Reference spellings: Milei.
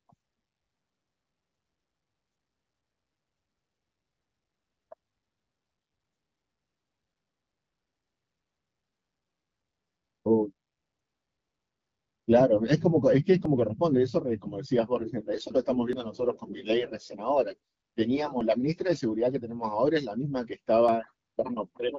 Claro, es como, es que es como corresponde, eso, re- como decías vos recién, eso lo estamos viendo nosotros con Milei recién ahora. Teníamos, la ministra de Seguridad que tenemos ahora es la misma que estaba, bueno, pre-